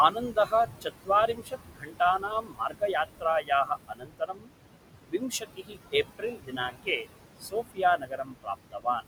आनन्दः चत्वारिंशत् घण्टानां मार्गयात्रायाः अनन्तरं विंशतिः एप्रिल् दिनाङ्के सोफियानगरं प्राप्तवान्।